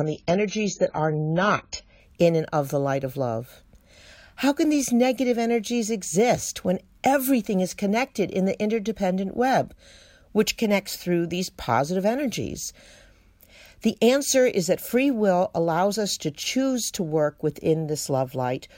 on the energies that are not in and of the light of love. How can these negative energies exist when everything is connected in the interdependent web, which connects through these positive energies? The answer is that free will allows us to choose to work within this love light